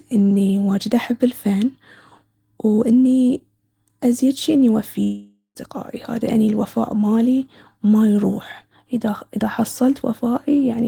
إني واجد أحب الفن، و إني أزيد شي إني وفية أصدقائي. هاذا أني الوفاء مالي ما يروح، اذا حصلت وفائي يعني